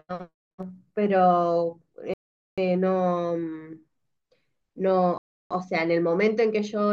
pero eh, no, mm, no, o sea, en el momento en que yo